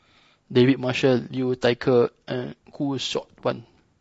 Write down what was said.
David Marshall Liu Thai Ker and Khoo Seok Wan